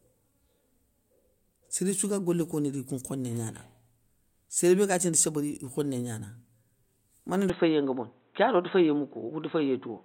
séréssou ga golé konida ikou nkhoné gnanaŋa, sér bégatini sébéri ikhoné gnanaŋa. Manéni féyiyé ngobondi, kéyani onti féyiyé moukouwo, okounti féyiyé touwo,